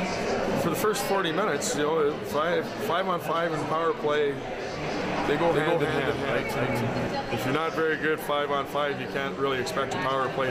for the first 40 minutes, you know, five, five on five and power play, they go hand in hand, right? And if you're not very good five on five, you can't really expect a power play